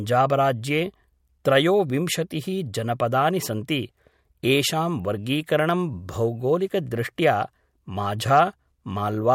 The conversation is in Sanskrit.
पञ्जाबराज्ये त्रयोविंशतिः जनपदानि सन्ति, येषां वर्गीकरणं भौगोलिकदृष्ट्या माझा, माल्वा,